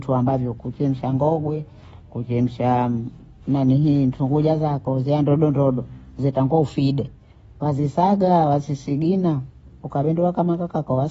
ambavyo kuchemsha ngogwe, kuchemsha nanihii ntunguja zako ziya ndododo zatangwa ufide, wazisaga, wazisigina, ukabindua kama kakako